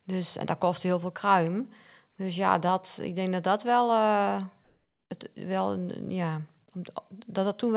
Dus en dat kostte heel veel kruim. Dus ja, dat, ik denk dat dat wel, het, wel ja, dat dat toen